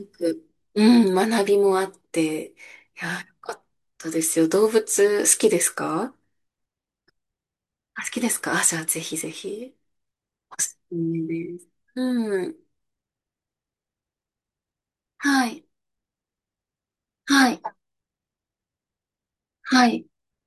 く、うん、学びもあって、いや、よかったですよ。動物好きですかあ、好きですかあ、じゃあぜひぜひ。おすすめです。うん。はい。はい。はい。